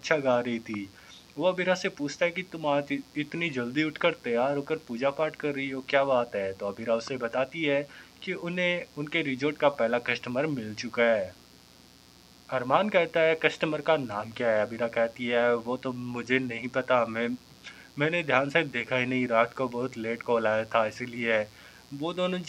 अच्छा गा रही थी वह अबीरा से पूछता है कि तुम आज इतनी जल्दी उठकर तैयार होकर पूजा पाठ कर रही हो क्या बात है तो अबीरा उसे बताती है कि उन्हें उनके रिजोर्ट का पहला कस्टमर मिल चुका है अरमान कहता है कस्टमर का नाम क्या है अबीरा कहती है वो तो मुझे नहीं पता मैं मैंने ध्यान से देखा ही नहीं रात को बहुत लेट कॉल आया था इसीलिए वो दोनों